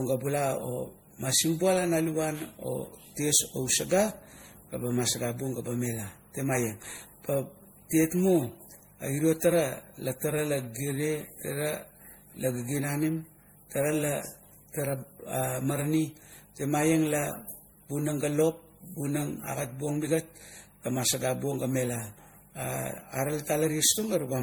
o bula o masingbuala na luvan ousaga, masagabuong gaba mela temaieng. Pa tiet mou airo tara tara la giginen, tara la giginanin, tara la tara a maranit. Temaieng la bunang ga lop, agat buong migat, ga masagabuong ga mela. A aret lata la ties tung